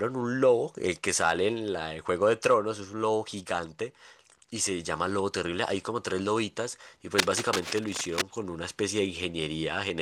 un lobo, el que sale en la de Juego de Tronos, es un lobo gigante y se llama lobo terrible. Hay como tres lobitas y pues básicamente lo hicieron con una especie de ingeniería